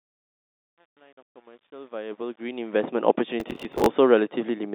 the pipeline of commercially viable green investment opportunities is also relatively